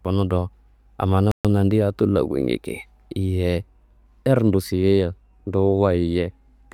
rakunu do amana nondi a tullo gulnjaki. Yeyi erdo suyiyoia nduwu wayi ye,